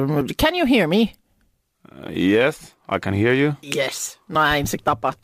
Can you hear me? Uh, yes, I can hear you. Yes. No se tapahtuu.